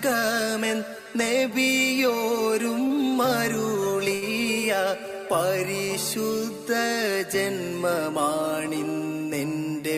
നബിയോരും മരുളിയ പരിശുദ്ധ ജന്മമാണിന്നെൻ്റെ